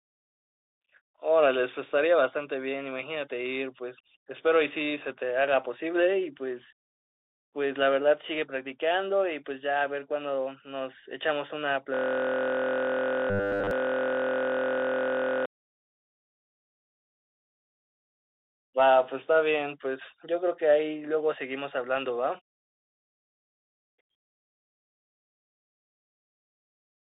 Órale, pues estaría bastante bien, imagínate ir, pues espero y sí se te haga posible y pues, pues la verdad sigue practicando y pues ya a ver cuando nos echamos una Va, pues está bien, pues yo creo que ahí luego seguimos hablando, ¿va?